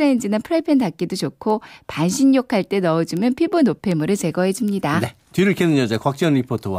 가스레인지나 프라이팬 닦기도 좋고 반신욕할 때 넣어주면 피부 노폐물을 제거해줍니다. 네. 뒤를 캐는 여자 곽지연 리포터와